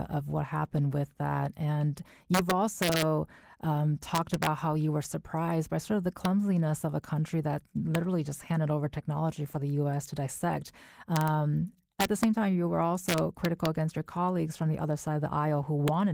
of what happened with that? And you've also um, talked about how you were surprised by sort of the clumsiness of a country that literally just handed over technology for the U.S. to dissect. Um, at the same time, you were also critical against your colleagues from the other side of the aisle who wanted